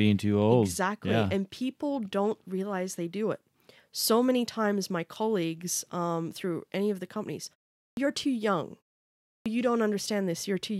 being too old. Exactly, yeah. and people don't realize they do it. So many times, my colleagues um, through any of the companies, you're too young. you don't understand this. You're too